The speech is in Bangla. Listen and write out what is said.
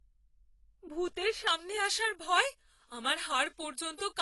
ভূতের সামনে আসার ভয় আমার হাড় পর্যন্ত